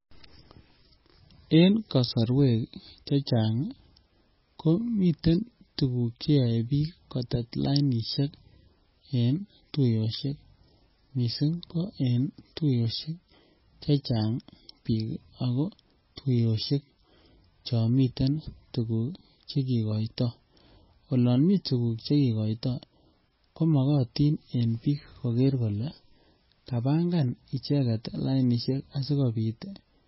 En kosorwek chechang ii ko miten tuguk che yoe biik kotet lainishek en tuyoshek missing ko en tuyoshek chechang biik Ako tuyoshek Chon miten tuguk che kigoito olon mii tuguk che kigoito ko mogotin en biik koger kolee kabangan icheget lainishek asikopit ii